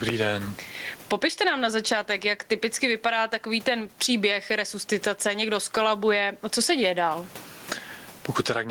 Dobrý den. Popište nám na začátek, jak typicky vypadá takový ten příběh resuscitace, někdo skolabuje, a co se děje dál? Pokud teda k